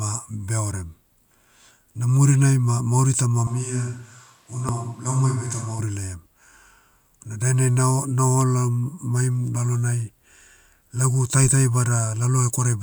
ma beorem. Na murinai ma mauri tama mia, una ma laumai baita mauri laiam. Una dainai nao- na olam maim lalonai, lagu taitai bada lalo hekwarai